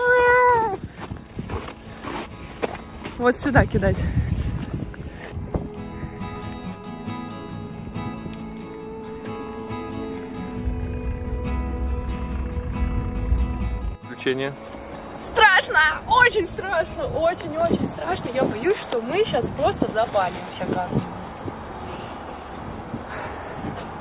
вот сюда кидать. Включение. Страшно, очень страшно, очень-очень страшно. Я боюсь, что мы сейчас просто запалимся как.